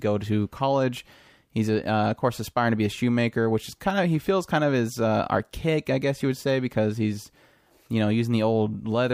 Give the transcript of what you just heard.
go to college. He's a, uh, of course aspiring to be a shoemaker, which is kind of he feels kind of is uh, archaic, I guess you would say, because he's you know using the old